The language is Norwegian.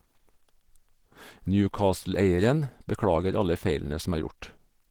Newcastle-eieren beklager alle feilene som er gjort.